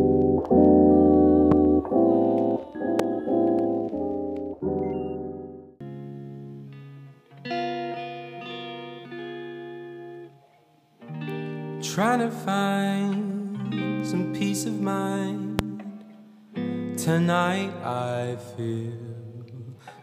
trying to find some peace of mind. Tonight I feel